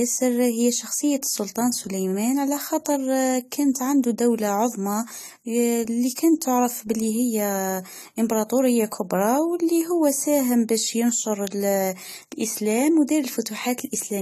ياسر: هي شخصية السلطان سليمان ؛ على خطر كنت عنده دوله عظمى اللي كان تعرف باللي هي إمبراطوريه كبرى واللي هو ساهم باش ينشر الإسلام ودار الفتوحات